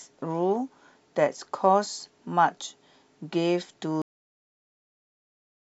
rule that's caused much grief to